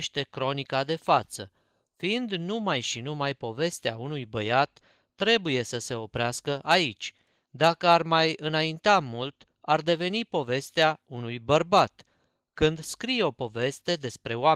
cronica de față, fiind numai și numai povestea unui băiat, trebuie să se oprească aici. Dacă ar mai înainta mult, ar deveni povestea unui bărbat. Când scrii o poveste despre oameni